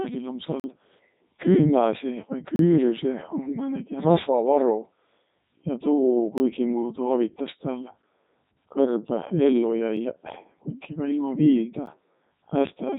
um sääl kühmä seeh vai küürü seeh um määnegi rasvavaru ja tuu kuikimuudu avitas täl kõrbõh ello jäiäq kuiki ka ilma viildäq häste-häste